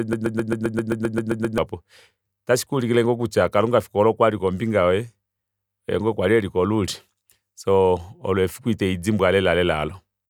adimbwapo otashi kuulike ngoo kutya kalunga efiku oolo okwali kombinga yoye oye ngoo ali eli koluuli soo olo efiku ita ndidimbwa lela lela olo